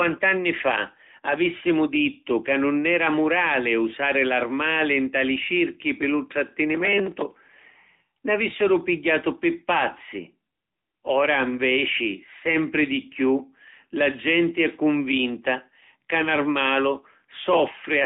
cinquant’anni fa avissimu dittu ca nun era murali usari l’armali nta li circhi pi lu trattinimentu, n’avissuro pigghiatu pi pazzi. Ora nveci sempri di chiù la genti è cunvinta ca n’armalu soffri